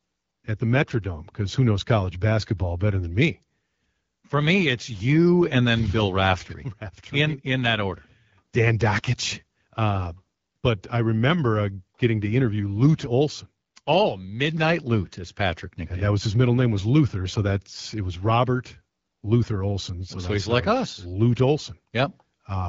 at the Metrodome because who knows college basketball better than me? For me, it's you and then Bill Raftery, Raftery. in in that order. Dan Dakich. Uh, but I remember uh, getting to interview Lute Olson. Oh, Midnight Lute, as Patrick nicknamed. And that was his middle name was Luther, so that's it was Robert Luther Olson. So, so he's like us. Lute Olson. Yep.